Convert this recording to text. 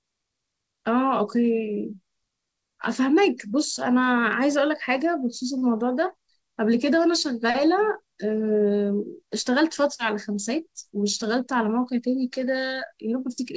اه أوكي افهمك بص انا عايزه اقول لك حاجه بخصوص الموضوع ده قبل كده وانا شغاله آه، اشتغلت فتره على خمسات واشتغلت على موقع تاني كده يا رب افتكر